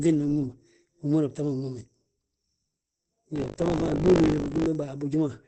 wi ma, wi ma húri yaa bta ma nwomi. Iyoo, bta ma fana ɓuul willi ma gimbe a boji ma,